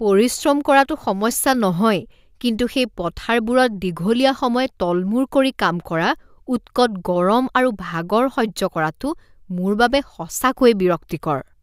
পৰিশ্ৰম কৰাটো সমস্যা নহয়, কিন্তু সেই পথাৰবোৰত দীঘলীয়া সময় তলমূৰ কৰি কাম কৰা, উৎকত গৰম আৰু ভাগৰ সহ্য কৰাটো মোৰ বাবে সঁচাকৈয়ে বিৰক্তিকৰ।